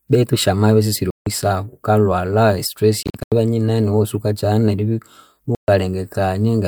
Betu syamabya isisiri omwisahu wukalwalha, e stress yikabya nyinene, iwowosi wukakyama neribya wukalengekania,